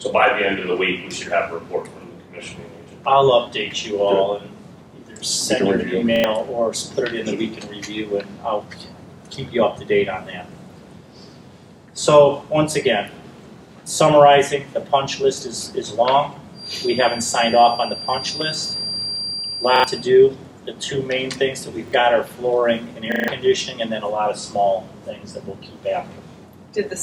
So by the end of the week, we should have a report from the commissioning agent. I'll update you all and send him an email or put it in the week review, and I'll keep you up to date on that. So once again, summarizing, the punch list is, is long. We haven't signed off on the punch list. A lot to do. The two main things that we've got are flooring and air conditioning, and then a lot of small things that we'll keep after. Did the